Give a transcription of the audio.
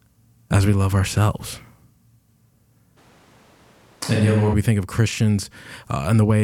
as we love ourselves. And yet, Lord, we think of Christians uh, and the way